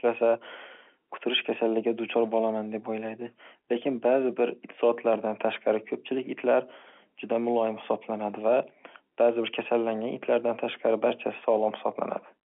tishlasa kutirish kasalliga duchor bo'laman deb o'ylaydi, lekin baʼzi bir it zotlardan tashqari ko'pchilik itlar juda muloyim hisoblanadi va ba'zi bir kasallangan itlardan tashqari barchasi sog'lom hisoblanadi.